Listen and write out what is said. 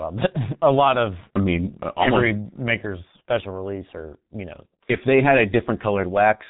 bottle, but a lot of. I mean, uh, almost, every maker's special release, or you know, if they had a different colored wax,